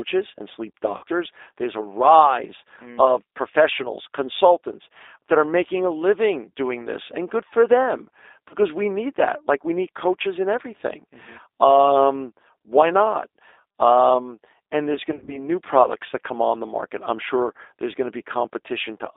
coaches and sleep doctors. There's a rise mm. of professionals, consultants that are making a living doing this, and good for them because we need that. Like we need coaches in everything. Mm-hmm. Um, why not? Um, and there's going to be new products that come on the market. I'm sure there's going to be competition to